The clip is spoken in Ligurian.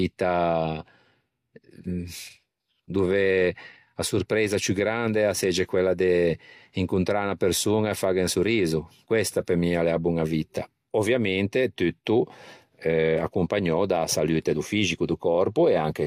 vitta dove a sorpreisa ciù grande a segge quella de incontrâ unna persoña e faghe un sorriso. Questa pe mi a l'é a boña vitta. Ovviamente tutto accompagnou da-a salute do fixico, do còrpèo e anche